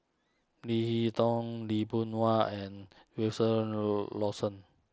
Leo Tong Lee Boon Wang and Lawson